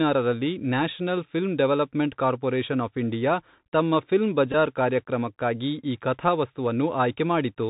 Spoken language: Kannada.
ಹದಿನಾರರಲ್ಲಿ, national film development corporation of India, ತಮ್ಮ ಫಿಲ್ಮ್ ಬಜಾರ್ ಕಾರ್ಯಕ್ರಮಕ್ಕಾಗಿ ಈ ಕಥಾವಸ್ತುವನ್ನು ಆಯ್ಕೆ ಮಾಡಿತು.